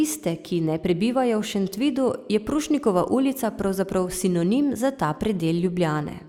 tiste, ki ne prebivajo v Šentvidu, je Prušnikova ulica pravzaprav sinonim za ta predel Ljubljane.